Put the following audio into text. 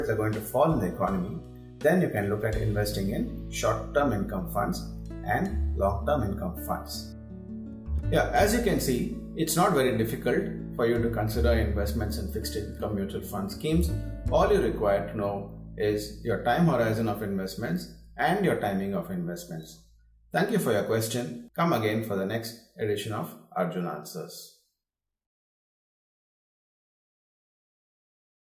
are going to fall in the economy, then you can look at investing in short-term income funds and long-term income funds. Yeah, as you can see, it's not very difficult for you to consider investments in fixed income mutual fund schemes. All you require to know is your time horizon of investments and your timing of investments. Thank you for your question. Come again for the next edition of Arjun Answers.